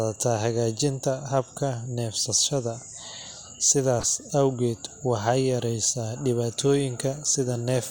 hagaajinta habka neefsashada, sidaas awgeed waxay yareysaa dhibaatooyinka sida neefta.